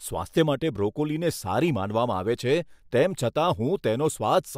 સ્વાસ્થ્ય માટે બ્રોકોલીને સારી માનવામાં આવે છે તેમ છતાં હું તેનો સ્વાદ